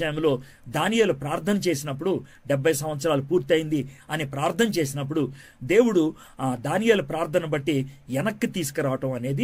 అధ్యాయంలో దానియాలు ప్రార్థన చేసినప్పుడు డెబ్బై సంవత్సరాలు పూర్తయింది అని ప్రార్థన చేసినప్పుడు దేవుడు ఆ దానియాల ప్రార్థన బట్టి వెనక్కి తీసుకురావటం అనేది